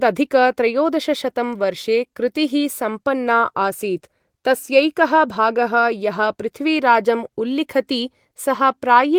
त्रयोदशशतं वर्षे कृतिः सम्पन्ना आसीत्, तस्यैकः भागः यः पृथ्वीराजम् उल्लिखति सः प्रायेण